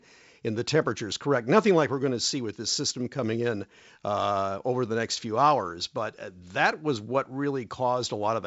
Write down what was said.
in the temperatures, correct? Nothing like we're going to see with this system coming in uh, over the next few hours, but uh, that was what really caused a lot of